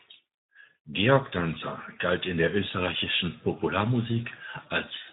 Georg Danzer galt in der österreichischen Popularmusik als